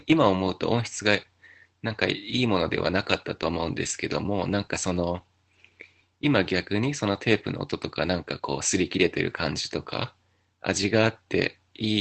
今思うと音質が、なんかいいものではなかったと思うんですけども、なんかその、今逆にそのテープの音とか、なんかこう、擦り切れてる感じとか、味があってい